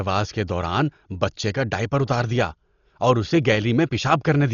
پرواز کے دوران بچے کا ڈائپر اتار دیا اور اسے گیلی میں پیشاب کرنے